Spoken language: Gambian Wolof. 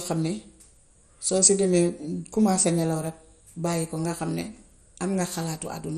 xam ni soo si demee kumaase nelaw rekk bàyyiku nga xam ne am nga xalaati àdduna